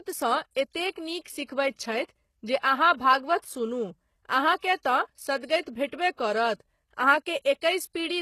एतेक नीक सिखबैत छथि जे अहाँ भागवत सुनू अहाँकेँ तँ सदगति भेटबे करत अहाँकेँ एकैस पीढ़ी